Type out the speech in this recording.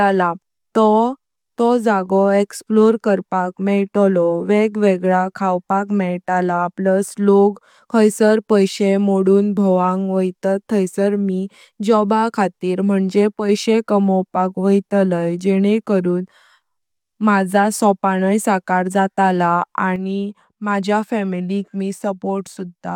तोह तोह जगो एक्सप्लोर करपाक मैतलो वेग वेगळा खवपाक मैतलो प्लस लोक खाइसर पैशे मोडून भोंवपाक वयतात, तहैसर मी जोबाच खातीर म्हणजे पैसे कमवपाक वयतलाई। जेन करुन माझा स्वप्नाय सकार जातला आणि माझ्या फॅमिलीएक मी सपोर्टै